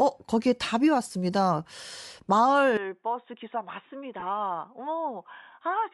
어, 거기에 답이 왔습니다. 마을 버스 기사 맞습니다. 어, 아,